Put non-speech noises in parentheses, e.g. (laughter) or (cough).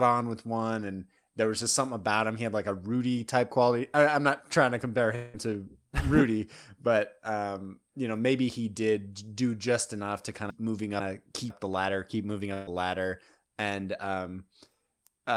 on with one, and there was just something about him. He had like a Rudy type quality. I, am not trying to compare him to (laughs) Rudy, but um, you know, maybe he did do just enough to kind of keep moving up the ladder, keep moving up the ladder, and um,